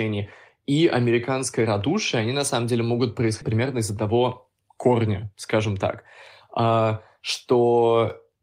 общении, и американская радушие, они на самом деле могут происходить примерно из одного корня, скажем так. А, что